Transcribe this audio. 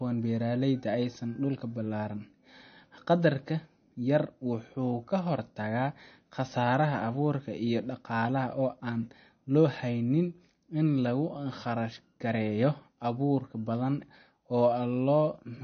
beeraleyda aan haysan dhul ballaaran. Qaddarka yar wuxuu ka hortagaa khasaaraha abuurka iyo dhaqaalaha oo aan loo baahnayn in lagu kharash gareeyo abuur badan oo aan loo